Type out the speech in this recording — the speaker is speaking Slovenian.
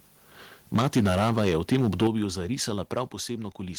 Mati narava je v tem obdobju zarisala prav posebno kuliso.